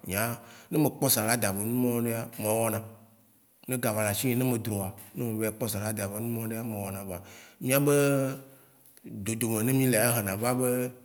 nyea, ne me kpɔ salada be numawo ɖea me wɔna. Ne ga va le asinyĩ ne me droa, ne me va yi kpɔ salada be numawo ɖea me wɔna voa, miabe dodome yi ne mu lea na be